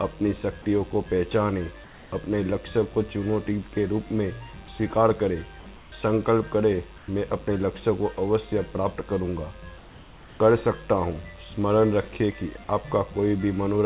अपनी शक्तियों को पहचाने अपने लक्ष्य को चुनौती के रूप में स्वीकार करें संकल्प करें मैं अपने लक्ष्य को अवश्य प्राप्त करूंगा कर सकता हूँ स्मरण रखें कि आपका कोई भी